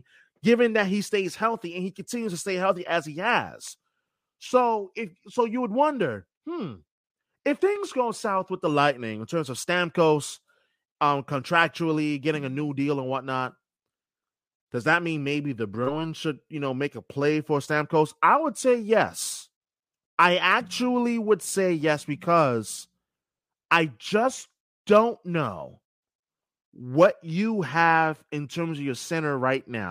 given that he stays healthy and he continues to stay healthy as he has. So if so, you would wonder, hmm, if things go south with the Lightning in terms of Stamkos, um, contractually getting a new deal and whatnot, does that mean maybe the Bruins should you know make a play for Stamkos? I would say yes. I actually would say yes because I just don't know what you have in terms of your center right now.